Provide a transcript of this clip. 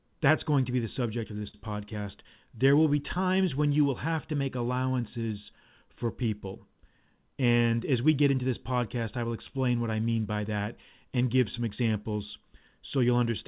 That's going to be the subject of this podcast. There will be times when you will have to make allowances for people. And as we get into this podcast, I will explain what I mean by that and give some examples so you'll understand